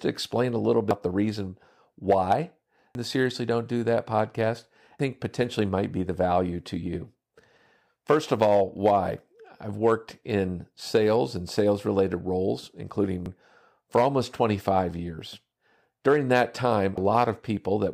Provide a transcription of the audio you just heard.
to explain a little bit about the reason why the Seriously Don't Do That podcast think potentially might be the value to you. First of all, why? I've worked in sales and sales related roles, including for almost 25 years. During that time, lot of people that